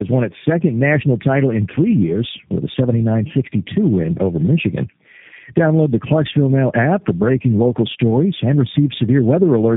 has won its second national title in three years with a 79 62 win over Michigan. Download the Clarksville Now app for breaking local stories and receive severe weather alerts